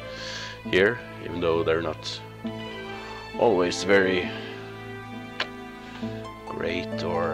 here, even though they're not always very